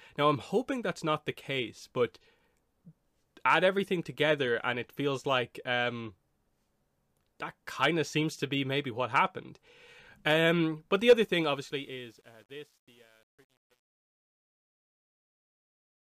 Now I'm hoping that's not the case, but add everything together and it feels like um, that kind of seems to be maybe what happened. Um, but the other thing, obviously, is uh, this, the uh, preview page here for um, Beach Wars.